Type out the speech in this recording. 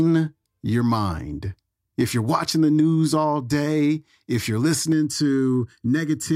your mind if you're watching the news all day, if you're listening to negativity,